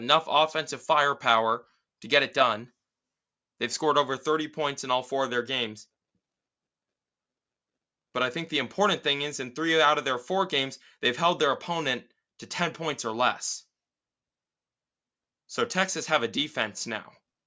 enough offensive firepower to get it done. They've scored over 30 points in all four of their games. But I think the important thing is in three out of their four games, they've held their opponent to 10 points or less. So Texas have a defense now.